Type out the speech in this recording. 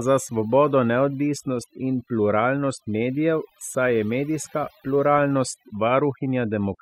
za svobodo, neodvisnost in pluralnost medijev, saj je medijska pluralnost varuhinja